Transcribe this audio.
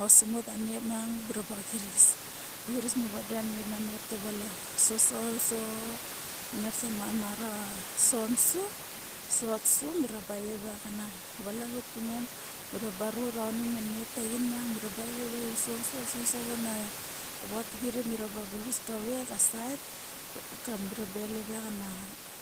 osumot a niep miang miraba xirixis miraba vade niep miang taba sosot uso niep sama ra sot su miraba elep yak ana velegu timem miraba ru raonim a niep miang miraba exave uso uso xana vat kirip uso xa saet miraba elep yak ana